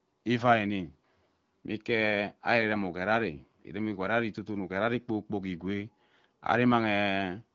ivai mme ike ari irem uge air idimi itotono uget ari ebe kpoor kpok egwe ari immang